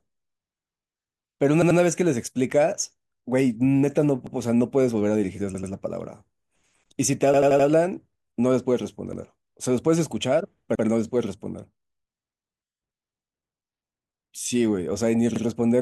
Pero una vez que les explicas, güey, neta no, o sea, no puedes volver a dirigirles la palabra. Y si te hablan, no les puedes responder. O sea, los puedes escuchar, pero no les puedes responder. Sí, güey, o sea, y ni responder